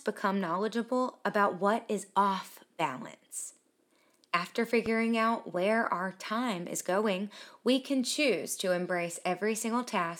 become knowledgeable about what is off balance. After figuring out where our time is going, we can choose to embrace every single task